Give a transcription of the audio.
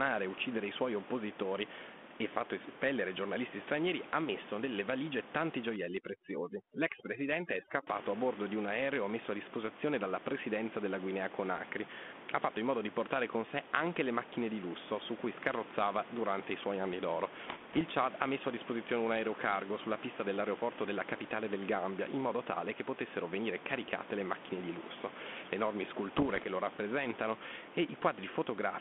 e uccidere i suoi oppositori, e fatto espellere giornalisti stranieri, ha messo nelle valigie tanti gioielli preziosi. L'ex presidente è scappato a bordo di un aereo messo a disposizione dalla presidenza della Guinea Conakry. Ha fatto in modo di portare con sé anche le macchine di lusso su cui scarrozzava durante i suoi anni d'oro. Il Chad ha messo a disposizione un aereo cargo sulla pista dell'aeroporto della capitale del Gambia, in modo tale che potessero venire caricate le macchine di lusso, le enormi sculture che lo rappresentano e i quadri fotografici